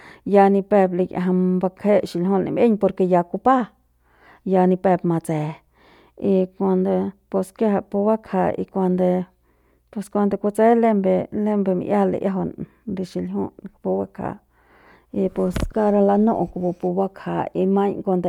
ya ni pep likiaja mbakje xiljiul nimiñ por ke ya kupa ya ni pep matse y kuande pus kiajai pu bakja y kuande pus kuande kutse lembe lembe mi'ia li'iajaun pu xiljiut pu bakja y pus kauk lanu'u kupu pu bakja y maiñ kuande